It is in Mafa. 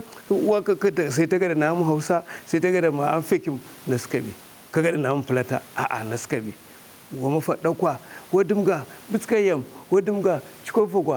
ngaya yè kat ma akè sè kam, n'dara man nga nguho koy vunga bi, a wuday nga n'gurgura